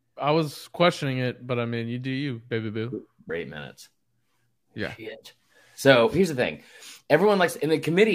I was questioning it, but I mean, you do you, baby boo. for eight minutes. Yeah. Shit. So here's the thing: everyone likes, and the committee